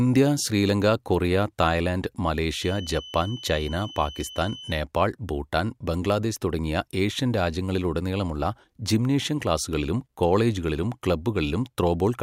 India, Sri Lanka, Korea, Thailand, Malaysia, Japan, China, Pakistan, Nepal, Bhutan, Bangladesh തുടങ്ങിയ Asian രാജ്യങ്ങളിലുടനീളമുള്ള gymnasium ക്ലാസുകളിലും കോളേജുകളിലും ക്ലബ്ബുകളിലും throwball